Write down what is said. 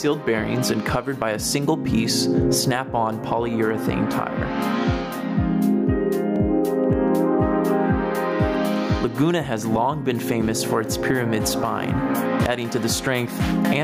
sealed bearings and covered by a single-piece, snap-on polyurethane tire. Laguna has long been famous for its pyramid spine, adding to the strength and